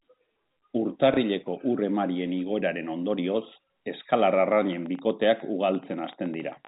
Urtarrileko ur-emarien igoeraren ondorioz, eskalar arrainen bikoteak ugaltzen hasten dira.